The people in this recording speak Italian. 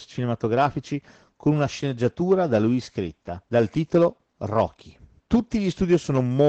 cinematografici con una sceneggiatura da lui scritta, dal titolo Rocky. Tutti gli studios sono